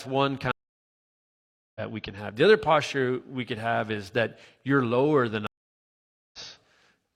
one kind that we can have. The other posture we could have is that you're lower than us,